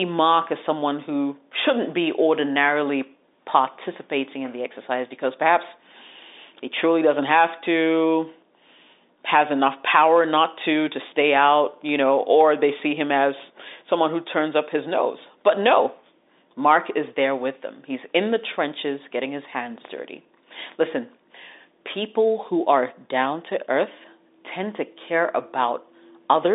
Mark as someone who shouldn't be ordinarily participating in the exercise because perhaps he truly doesn't have to, has enough power not to, to stay out, you know, or they see him as someone who turns up his nose. But no, Mark is there with them. He's in the trenches getting his hands dirty. Listen, people who are down to earth tend to care about other